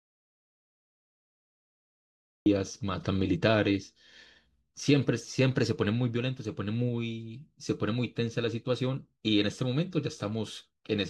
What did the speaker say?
policías, matan militares. Siempre, siempre se pone muy violento, se pone muy, se pone muy tensa la situación y en este momento ya estamos en esa